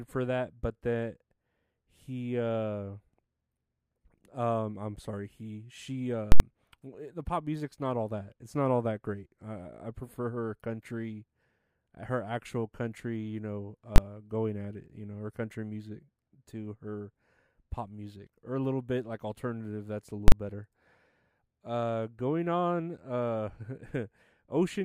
for that. But that he uh um, I'm sorry, he, she, um, eh, the pop music's not all that. It's not all that great. Uh, I prefer her country, her actual country, you know, uh, going at it, you know, her country music to her pop music or a little bit like alternative. That's a little better. Uh, going on, uh,